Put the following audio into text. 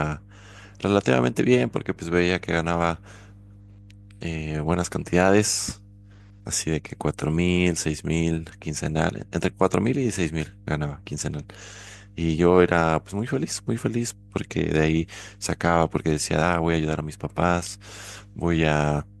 relativamente bien porque pues veía que ganaba eh, buenas cantidades, así de que cuatro mil, seis mil, quincenal, entre cuatro mil y seis mil ganaba quincenal. Y yo era pues muy feliz, muy feliz porque de ahí sacaba, porque decía, ah, voy a ayudar a mis papás, voy a